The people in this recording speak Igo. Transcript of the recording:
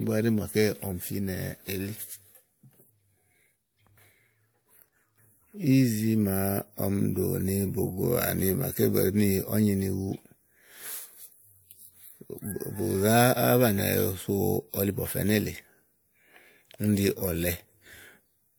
búá ɖí màa ɔmi fìnɛ elì. Ízi màa ɔmi ɖò ni bògò áni màaké bèé ni ɔ̀nyi ni wu, bù zá baniìà oso ɔlibɔfɛ nélèe úni ɖi ɔ̀lɛ,